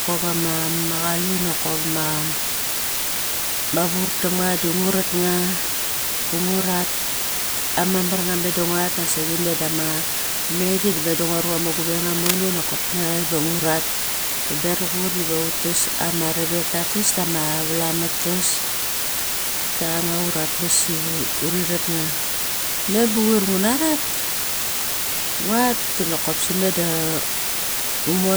nokop ama qalun nakop ama vur dam nga di ngu rat anga. Ba ngu rat ama mar nga, meda nguat naksaqi meda dama megi dam me da ngua ru ama guvenga mone nokop patnga rarang iva ngurat beraq ut iva utas. Ama rovek tatas dama valam nga tas kianga urat mas i uri rat nga. Me ba quir ngu na rat? Nguat, da nokop si me da ngu